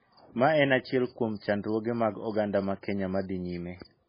Ma en achiel kuom chandruoge mag oganda ma Kenya ma dhi nyime.